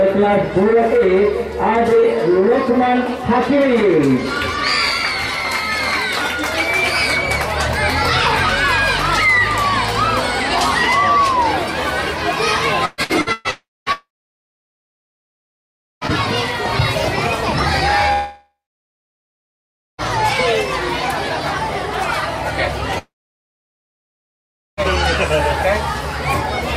kelas 2 a e, adik Lukman Hakim Okay.